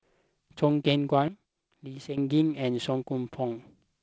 Choo Keng Kwang Lee Seng Gee and Song Koon Poh